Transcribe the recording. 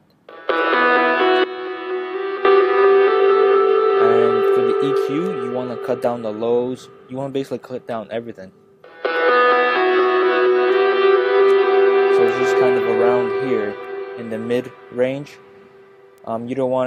EQ, you want to cut down the lows. You want to basically cut down everything. So it's just kind of around here in the mid range. Um, you don't want